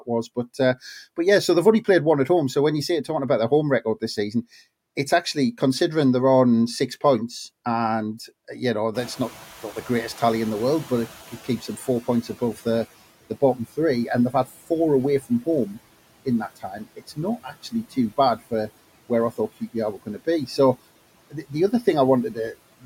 was, but uh, but yeah. So they've only played one at home. So when you see it talking about their home record this season, it's actually considering they're on six points, and uh, you know that's not not the greatest tally in the world, but it, it keeps them four points above the the bottom three, and they've had four away from home in that time. It's not actually too bad for where I thought QPR were going to be. So the, the other thing I wanted to